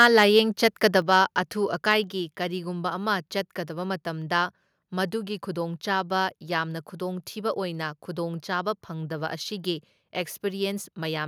ꯂꯥꯢꯌꯦꯡ ꯆꯠꯀꯗꯕ ꯑꯊꯨ ꯑꯀꯥꯏꯒꯤ ꯀꯔꯤꯒꯨꯝꯕ ꯑꯃ ꯆꯠꯀꯗꯕ ꯃꯇꯝꯗ ꯃꯗꯨꯒꯤ ꯈꯨꯗꯣꯡꯆꯥꯕ, ꯌꯥꯝꯅ ꯈꯨꯗꯣꯡꯊꯤꯕ ꯑꯣꯏꯅ ꯈꯨꯗꯣꯡꯆꯥꯕ ꯐꯪꯗꯕ ꯑꯁꯤꯒꯤ ꯑꯦꯛꯁꯄꯤꯔꯤꯌꯟꯁ ꯃꯌꯥꯝꯗ